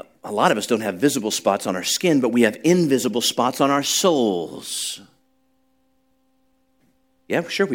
a lot of us don't have visible spots on our skin, but we have invisible spots on our souls. Yeah, sure we